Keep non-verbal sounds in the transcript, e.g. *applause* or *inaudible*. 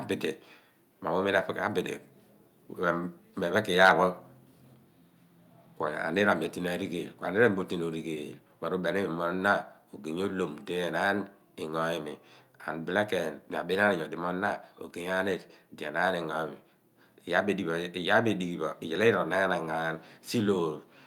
kabidi miumina epe kabidi kue epen kuiyaar pho *hesitation* kua niir a mi a/ten arigheel kua niir ami roten origheel kuaru oemimi mo na ogey oloom di enaan ingo imi ku mi abeniani nyodi mo na ogey aniir di enaan ingo imi iyaar pho edighibo iyaal ayira ronaghanaan ghan siloor